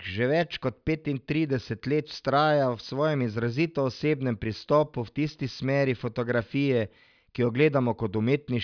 že več kot petintrideset let vztraja v svojem izrazito osebnem pristopu v tisti smeri fotografije, ki jo gledamo kot umetniški